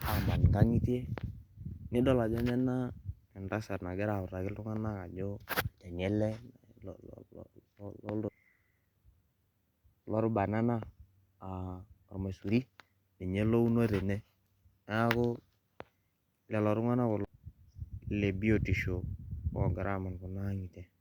aman inkang'itie nidol ajo nena entasat nagira autaki iltung'anak ajo olchani ele lo lo loltoki lor banana uh ormaisuri ninye ele ouno tene naaku lelo tung'anak kulo lebiotisho ogira aman kuna ang'itie.